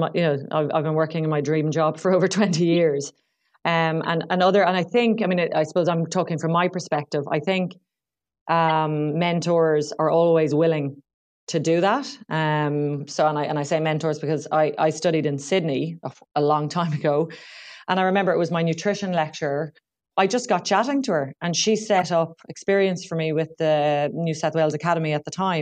my, you know, I've, I've been working in my dream job for over 20 years. Um, and another, and I think, I mean, I suppose I'm talking from my perspective. I think um, mentors are always willing to do that. Um, so, and I and I say mentors because I I studied in Sydney a, a, long time ago, and I remember it was my nutrition lecturer. I just got chatting to her, and she set up experience for me with the New South Wales Academy at the time,